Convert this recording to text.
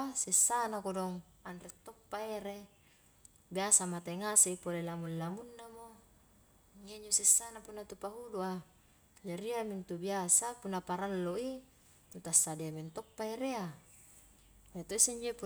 sessana kodong anre tokpa ere, biasa mate ngase pole lamung-lamungna mo, iya injo sessana punna tu pahulu a, jari iya mi intu biasa punna parallo i, nu tassadia mentok pa erea, iya to isse injo